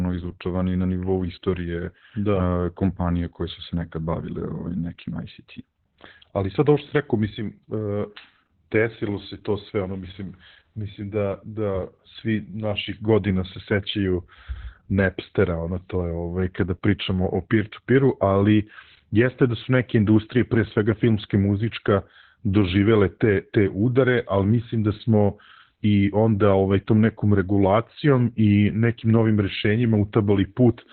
ono izučavani na nivou istorije da. a, e, kompanije koje su se nekad bavile ovaj, nekim ICT. Ali sad ovo što rekao, mislim, e, desilo se to sve, ono, mislim, mislim da, da svi naših godina se sećaju uh, Napstera, ono to je ovaj, kada pričamo o peer-to-peeru, ali jeste da su neke industrije, pre svega filmske, muzička, doživele te, te udare, ali mislim da smo i onda ovaj, tom nekom regulacijom i nekim novim rešenjima utabali put